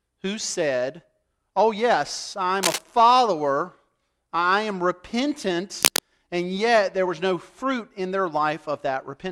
who said, Oh, yes, I'm a follower, I am repentant, and yet there was no fruit in their life of that